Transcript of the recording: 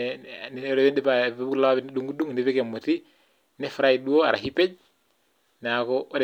ore pee epuku lelo papit nidungudung nipik emoti nifry ashu epej ore